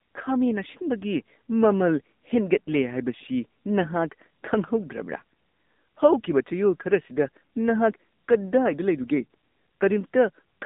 ꯈꯥꯃꯦꯟ ꯑꯁꯤꯟꯕꯒꯤ ꯃꯃꯜ ꯍꯦꯟꯒꯠꯂꯦ ꯍꯥꯢꯕꯁꯤ ꯅꯍꯥꯛ ꯈꯪꯍꯧꯗ꯭ꯔꯕ꯭ꯔꯥ ? ꯍꯧꯈꯤꯕ ꯆꯌꯣꯜ ꯈꯔꯁꯤꯗ ꯅꯍꯥꯛ ꯀꯗꯥꯏꯗ ꯂꯩꯔꯨꯒꯦ, ꯀꯔꯤꯝꯇ